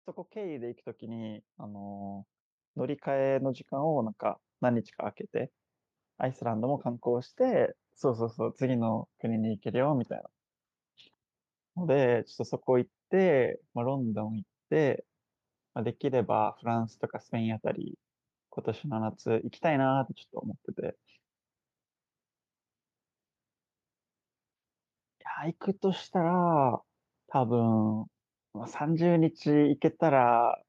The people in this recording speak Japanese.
そこ経由で行くときに、あの、乗り換えの時間をなんか、何日か空けて、アイスランドも観光して、そうそうそう、次の国に行けるよ、みたいな。ので、ちょっとそこ行って、まあ、ロンドン行って、まあ、できればフランスとかスペインあたり、今年の夏行きたいなーってちょっと思ってて。いやー、行くとしたら、多分、まあ、30日行けたら、